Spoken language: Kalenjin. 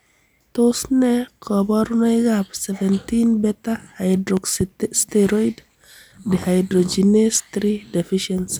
Tos nee koborunoikab 17 beta hydroxysteroid dehydrogenase 3 deficiency?